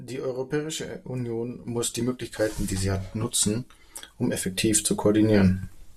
Die Europäische Union muss die Möglichkeiten, die sie hat, nutzen, um effektiv zu koordinieren.